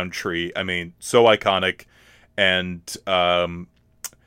Roundtree. I mean, so iconic, and um,